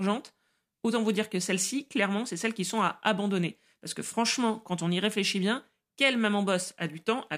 urgentes. Autant vous dire que celles-ci, clairement, c'est celles qui sont à abandonner. Parce que franchement, quand on y réfléchit bien, quelle maman bosse a du temps à